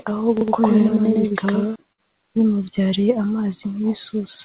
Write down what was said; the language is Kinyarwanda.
aho gukorera none bikaba bimubyariye amazi nk’ibisusa